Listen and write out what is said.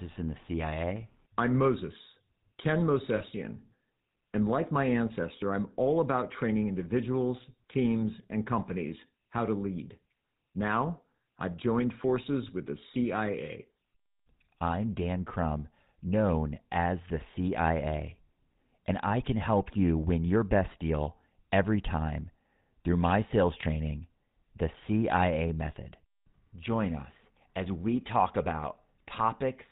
in the CIA? I'm Moses, Ken Mosesian. And like my ancestor, I'm all about training individuals, teams, and companies how to lead. Now, I've joined forces with the CIA. I'm Dan Crum, known as the CIA, and I can help you win your best deal every time through my sales training, the CIA method. Join us as we talk about topics